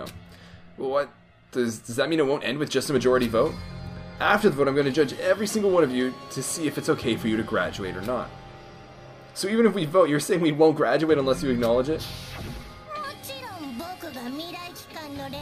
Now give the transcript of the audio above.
What? Does, does that mean it won't end with just a majority vote? After the vote, I'm going to judge every single one of you to see if it's okay for you to graduate or not. So even if we vote, you're saying we won't graduate unless you acknowledge it?